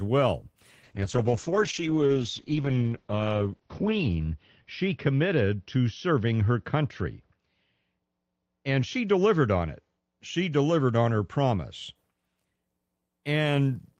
well. And so, before she was even a uh, queen, she committed to serving her country. And she delivered on it. She delivered on her promise. And